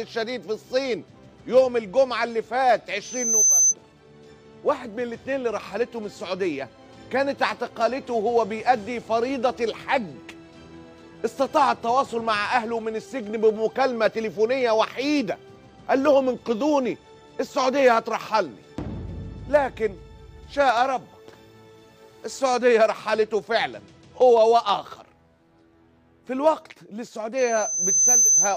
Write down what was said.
الشديد في الصين يوم الجمعة اللي فات 20 نوفمبر واحد من الاثنين اللي رحلتهم السعودية كانت اعتقالته وهو بيؤدي فريضة الحج استطاع التواصل مع أهله من السجن بمكالمة تليفونية وحيدة قال لهم انقذوني السعودية هترحلني لكن شاء ربك السعودية رحلته فعلا هو وآخر في الوقت اللي السعودية بتسلم